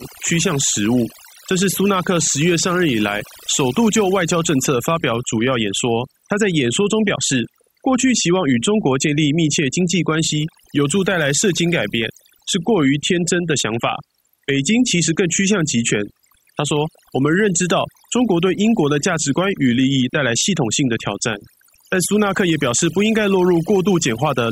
趋向实务。这是苏纳克十月上任以来首度就外交政策发表主要演说。他在演说中表示，过去希望与中国建立密切经济关系，有助带来社经改变，是过于天真的想法。北京其实更趋向集权。他说：“我们认知到中国对英国的价值观与利益带来系统性的挑战，但苏纳克也表示不应该落入过度简化的